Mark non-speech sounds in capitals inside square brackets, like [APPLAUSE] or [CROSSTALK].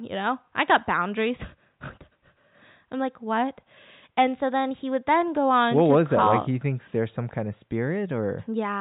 you know i got boundaries [LAUGHS] i'm like what and so then he would then go on what was call. that like he thinks there's some kind of spirit or yeah